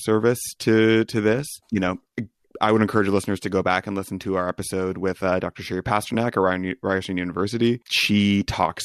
service to to this. You know, I would encourage listeners to go back and listen to our episode with uh, Dr. Shiri Pasternak at Ryerson University. She talks